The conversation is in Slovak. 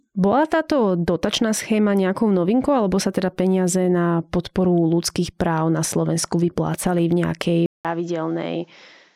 Bola táto dotačná schéma nejakou novinkou, alebo sa teda peniaze na podporu ľudských práv na Slovensku vyplácali v nejakej pravidelnej